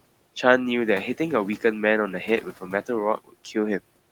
Chan knew that hitting a weakened man on the head with a metal rod would kill him